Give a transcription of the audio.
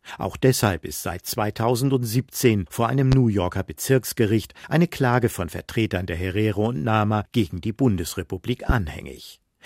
Auch deshalb ist seit 2017 vor einem New Yorker Bezirksgericht eine Klage von Vertretern der Herero und Nama gegen die Bundesrepublik anhängig.